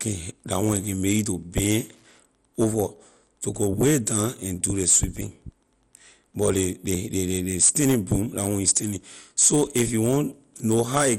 can la one make you to bend over to go way down and do ley sweeping like ley standing broom la one you standing so if you want know how a